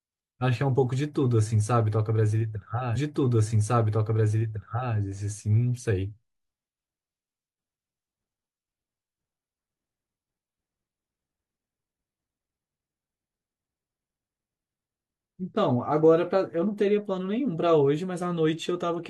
Acho que é um pouco de tudo, assim, sabe? Toca brasilidades, assim, não sei. Então, agora pra, eu não teria plano nenhum pra hoje, mas à noite eu tava